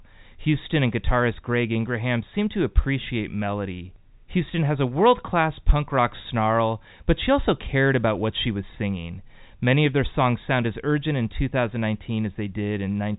Houston and guitarist Greg Ingraham seem to appreciate melody. Houston has a world class punk rock snarl, but she also cared about what she was singing. Many of their songs sound as urgent in 2019 as they did in